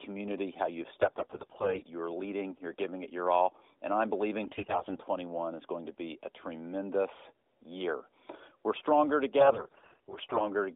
community, how you've stepped up to the plate. You're leading, you're giving it your all. And I'm believing 2021 is going to be a tremendous year. We're stronger together. We're stronger